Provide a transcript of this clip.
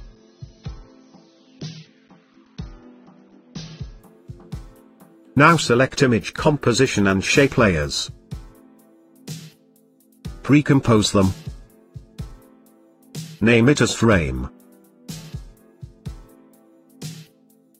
Now select image composition and shape layers. Pre-compose them. Name it as frame.